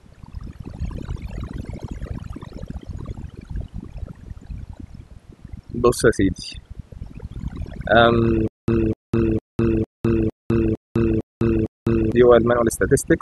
بص يا سيدي أم، ديوال مانوال statistics